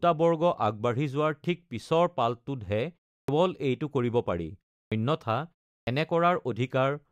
বৰ্গ আগবাঢ়ি যোৱাৰ ঠিক পিছৰ পালটোতহে কেৱল এইটো কৰিব পাৰি, অন্যথা তেনে কৰাৰ অধিকাৰ